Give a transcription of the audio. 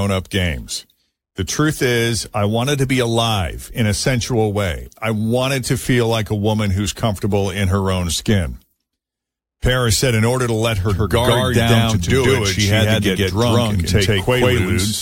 up games. The truth is, I wanted to be alive in a sensual way. I wanted to feel like a woman who's comfortable in her own skin. Paris said in order to let her guard down to do it, she had to get drunk and take Quaaludes,